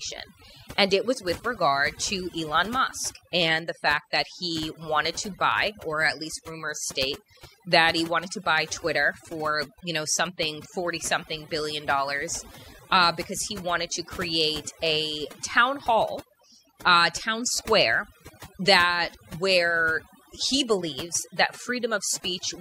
Nation. And it was with regard to Elon Musk and the fact that he wanted to buy, or at least rumors state that he wanted to buy Twitter for, you know, something 40 something billion dollars uh, because he wanted to create a town hall, uh, town square that where he believes that freedom of speech